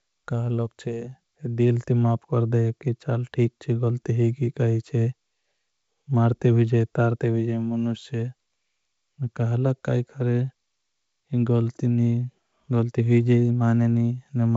चे दिल ती माफ कर दे के चाल ठीक चे। गलती ही की काई चे मरते भीजे तारते भीजे मनुष चे। कहलक काई करे गलती ने हीजे माने नी